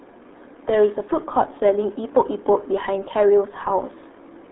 there is a food court selling Epok Epok behind Karyl's house